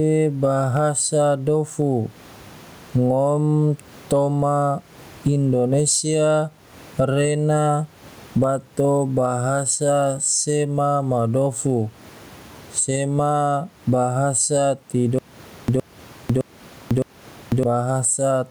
ge bahasa dofu, ngom toma indonesia rena bato bahasa sema ma dofu, sema bahasa tidore, bahasa